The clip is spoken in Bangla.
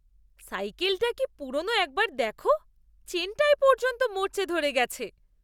সাইকেলটা কি পুরনো একবার দেখো, চেনটায় পর্যন্ত মরচে ধরে গেছে।